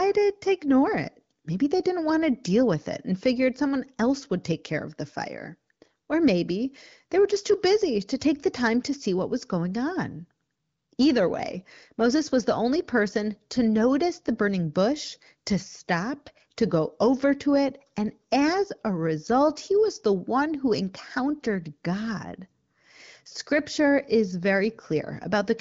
decided to ignore it. Maybe they didn't want to deal with it and figured someone else would take care of the fire. Or maybe they were just too busy to take the time to see what was going on. Either way, Moses was the only person to notice the burning bush, to stop, to go over to it, and as a result, he was the one who encountered God. Scripture is very clear about the